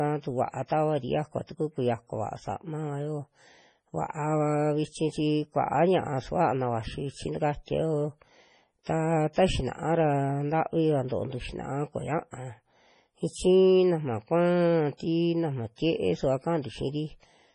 tikatu va'a tavari yakua tuku kuxiakua vaa samayo, va'ava vichi chi kua'a ña'a suvaana vaxi chi takatiao taa ta xina'a ra ntaviva to'ontu xinaa kuñaa, i'i chii najma kua'a ti najma tie'e suva ka'antu xiiri